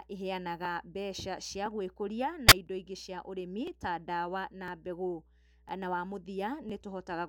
ciheyanaga mbeca cia gwĩkũria na indo ingĩ cia ũrĩmi ta ndawa na mbegũ. Na wa mũthia nĩtũhotaga